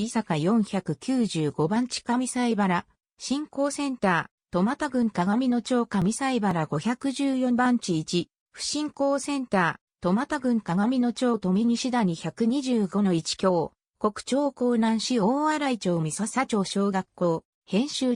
伊坂495番地上西原、振興センター、戸又郡鏡野町上西原514番地1、不振興センター、戸又郡鏡野町富西谷125の1教、国町港南市大洗町三笹町小学校、編集